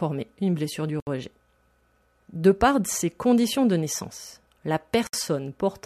former une blessure du rejet. De par ces conditions de naissance, la personne portant